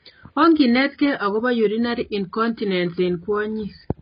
Onginetkei akobo urinary incontinence en kwonyik